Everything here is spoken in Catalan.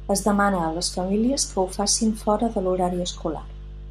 es demana a les famílies que ho facin fora de l'horari escolar.